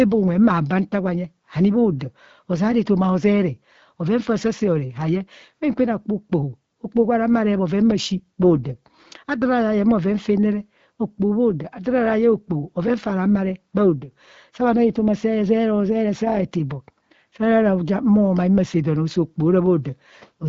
bee unwe maa baa nta gwa nyeng ani bhoda. azeara etoma azeree. Bhoven fa sasaa horep hayeng kwen kwen akpa okpoho, okpoho gwa ra humo arep bhoven ma shii bho da, adaa ra ra yayeng bhoven fan nere okpoho bho ho da, da ra yaye okpoho bhoven faa ra hum arep bho da, saa bha nang etoma see zeree, hozeree sao tibho. Soo ro ja o mai ma sạ do naa osạạ okpolo ora bho da,